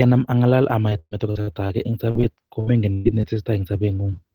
Kianam angalal amait ameto kasarta age en sopet komengen kit ne tesetai en sopengung.